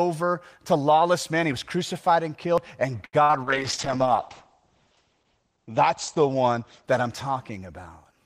over to lawless men, he was crucified and killed, and God raised him up. That's the one that I'm talking about.